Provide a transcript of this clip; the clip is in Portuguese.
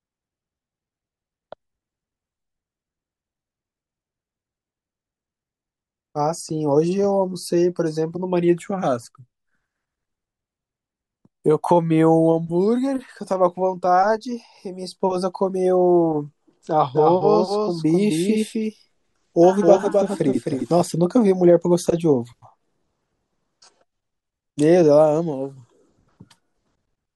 Ah, sim. Hoje eu almocei, por exemplo, no Maria de Churrasco. Eu comi um hambúrguer que eu tava com vontade, e minha esposa comeu arroz com bife, ovo e Aham. batata frita. Nossa, eu nunca vi mulher pra gostar de ovo. Meu, ela ama ovo.